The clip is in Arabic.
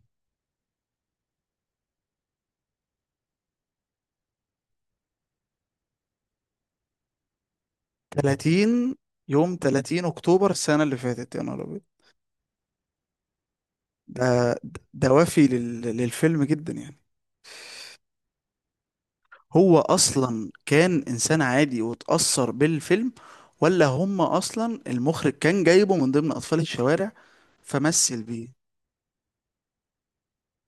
30 يوم 30 اكتوبر السنه اللي فاتت يا نهار ابيض ده ده وافي لل- للفيلم جدا يعني هو اصلا كان انسان عادي واتأثر بالفيلم ولا هم اصلا المخرج كان جايبه من ضمن اطفال الشوارع فمثل بيه